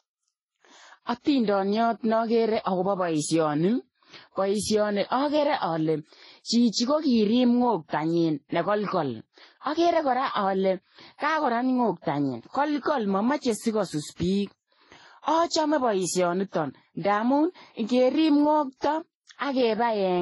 Atindaniat na Gere agobo boisioni boisioni agere ale chichi ko koriip ngota nyiin ne kolkol agere kora ale agere karat ngota nyiin agere ale kolkol machei sikosus biik, achame boisioni nitoon ndamuun ingeriip ngotaa agebai en